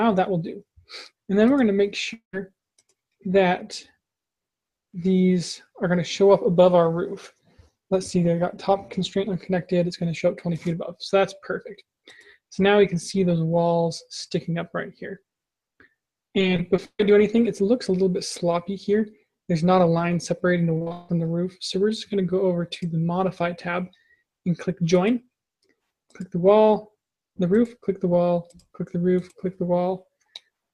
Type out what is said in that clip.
that will do. And then we're going to make sure that these are going to show up above our roof. Let's see, they've got top constraint unconnected. It's going to show up 20 feet above. So that's perfect. So now we can see those walls sticking up right here. And before I do anything, it looks a little bit sloppy here. There's not a line separating the wall from the roof. So we're just going to go over to the Modify tab and click Join. Click the wall, the roof, click the wall, click the roof, click the wall.